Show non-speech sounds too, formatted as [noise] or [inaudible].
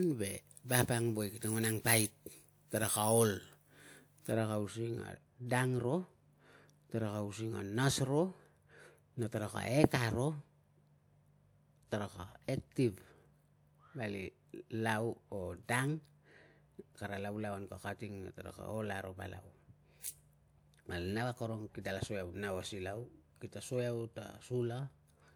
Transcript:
an ve vap ang kite nguan ang pait. Taraka ol. Taraka using a dang ro, taraka using a nas ro, na taraka act aro, tara ka active vali lau o dang. Kara laulauan ka kating na taraka ol aro palau. [noise] Val nau akorong, kitala so iau, nau a silau, kita so iau ta sula